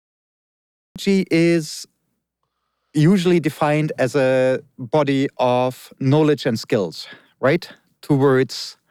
technology is usually defined as a body of knowledge and skills, right? Towards